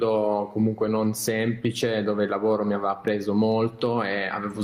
periodo comunque non semplice dove il lavoro mi aveva preso molto e avevo